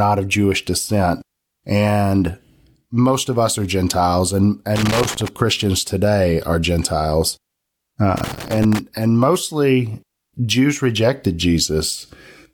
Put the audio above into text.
not of Jewish descent, and most of us are Gentiles, and, and most of Christians today are Gentiles. Uh, and, and mostly Jews rejected Jesus,